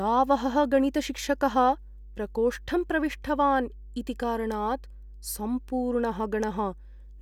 भयावहः गणितशिक्षकः प्रकोष्ठं प्रविष्टवान् इति कारणात् सम्पूर्णः गणः